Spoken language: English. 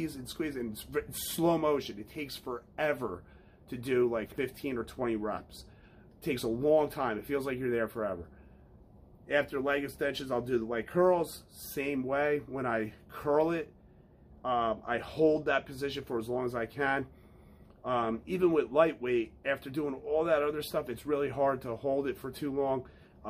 and squeeze and slow motion. It takes forever to do like 15 or 20 reps. It takes a long time. It feels like you're there forever. After leg extensions, I'll do the leg curls, same way. When I curl it, um, I hold that position for as long as I can. Um, even with lightweight, after doing all that other stuff, it's really hard to hold it for too long.